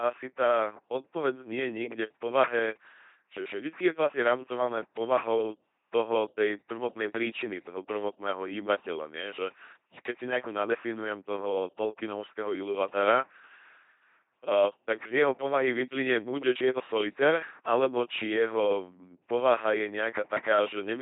asi tá odpoveď znie niekde v povahe, že, že vždycky je to asi rámcované povahou toho, tej prvotnej príčiny, toho prvotného hýbateľa, nie? Že, že keď si nejako nadefinujem toho Tolkienovského iluvatara, Uh, tak z jeho povahy vyplynie buď, že či je to solitér, alebo či jeho povaha je nejaká taká, že